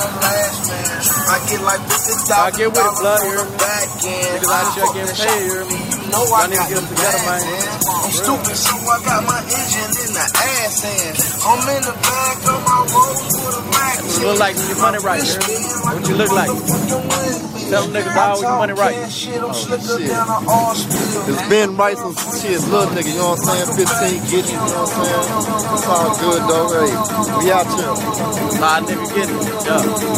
I get with I get with it, blood, you hear me? Niggas out here getting paid, you hear me? Y'all need to get them together, man. I'm stupid, so I got my engine in the ass end. I'm in the back of my Rolls with a rack. What you look like with your money right, girl? What you look like? Tell them niggas all with your money right. Oh, shit. It's been right since shit, little nigga, you know what I'm saying? 15 get you, you know what I'm saying? It's all good though, hey. We out here. Nah, nigga get it. Yeah.